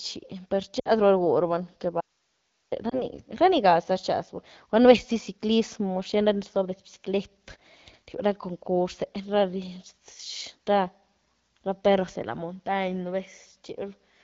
chi, per rchiglaz raba rgwy rabani, que nare’ rani, rany gah za rchiglaz raba rgwy raba, gula’ nu’ vez ciclismo zhten ra ni rzob detz biciclet, riu ra concursë ra perros de la montañ nu’ vez,